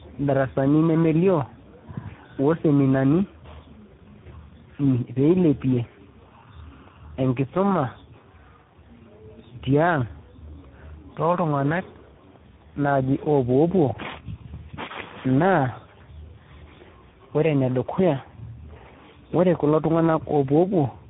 ndarasani lemelio oseminani peilepie enkisuma tiang toltunganak nai opuoopuo na ore kulo tunganak opuoopuo